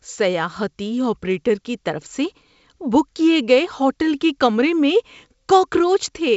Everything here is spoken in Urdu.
سیاحتی آپریٹر کی طرف سے بک کیے گئے ہوٹل کے کمرے میں کاکروچ تھے۔